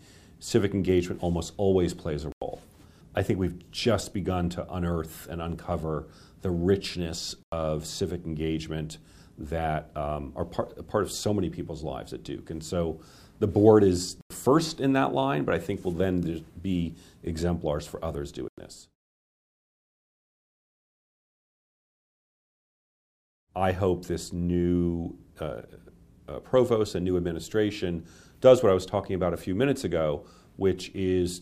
civic engagement almost always plays a role. I think we've just begun to unearth and uncover the richness of civic engagement that um, are part, part of so many people's lives at Duke. And so the board is the first in that line, but I think will then be exemplars for others doing this. I hope this new uh, uh, provost and new administration does what I was talking about a few minutes ago, which is